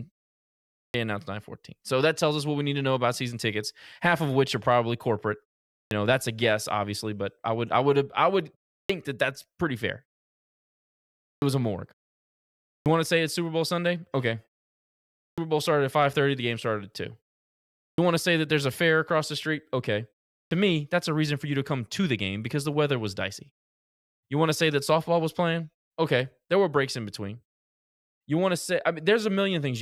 they announced 914. So that tells us what we need to know about season tickets, half of which are probably corporate. You know, that's a guess, obviously, but I would, I would, I would think that that's pretty fair. was a morgue. You want to say it's Super Bowl Sunday? Okay, Super Bowl started at 5:30, the game started at 2. You want to say that there's a fair across the street? Okay. To me, that's a reason for you to come to the game because the weather was dicey. You want to say that softball was playing? Okay. There were breaks in between. You want to say I mean there's a million things